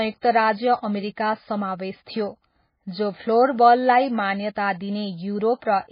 संयुक्त राज्य अमेरिका समावेश थियो, जो फ्लोरबललाई मान्यता दिने युरोप र